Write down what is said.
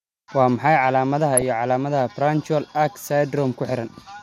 Waa maxay calaamadaha iyo calaamadaha Branchial arch syndrome X ku xiran?